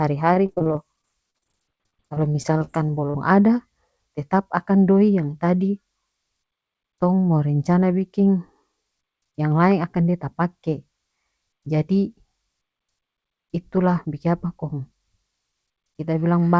hari kalo kalo misalkan bolom ada tetap akang doi yang tadi tong mo rencana biking yang laeng akan dia tapake jadi itulah bikiapa kong kita bilang